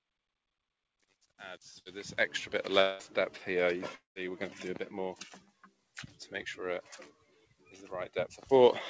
a metre I think, but we need to add, so this extra bit of length, depth here, you can see we're going to do a bit more to make sure it is the right depth. I bought